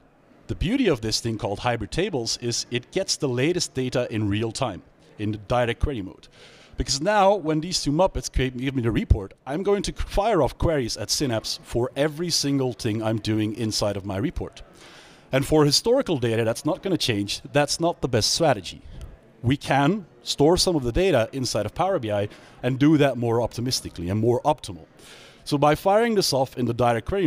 the beauty of this thing called hybrid tables is it gets the latest data in real time in the direct query mode. Because now, when these two Muppets give me the report, I'm going to fire off queries at Synapse for every single thing I'm doing inside of my report. And for historical data, that's not going to change. That's not the best strategy. We can store some of the data inside of Power BI and do that more optimistically and more optimal. So by firing this off in the direct query